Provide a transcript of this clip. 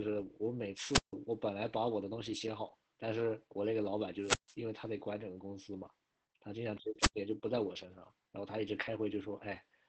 是我每次我本来把我的东西写好，但是我那个老板就因为他得管整个公司嘛，他经常点就不在我身上，然后他一直开会就说，哎，